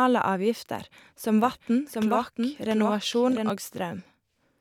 avgifter som vatn, kloakk, renovasjon og straum.